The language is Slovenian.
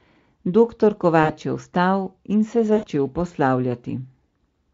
Doktor Kovač je vstal in se začel poslavljati.